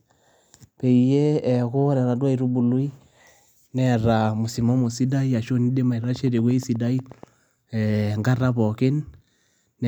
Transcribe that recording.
Peyie eaku ore enaduo aitubulu neeta msimamo sidai ashu nidim aitasho te wueji sidai enkata pooki,